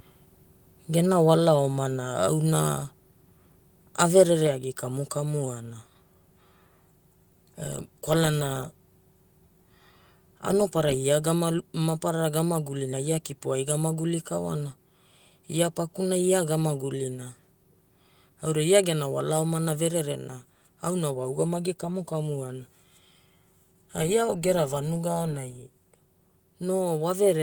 Gena wala omana auna a verere agi kamu kamuana. Kwalana anoparai ia maparara ga magulina, ia kipo ai ga maguli kawwana. ia pakunai ia ga magulina. Aurai ia gena wala omana vererena auna wa a ugamagi kamu kamuana. Ia gera vanuga aonai no wa